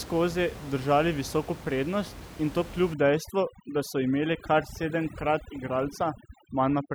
vseskozi držali visoko prednost in to kljub dejstvu, da so imeli kar sedemkrat igralca manj na